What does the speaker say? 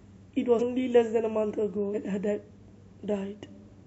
it was only less than a month ago that her dad died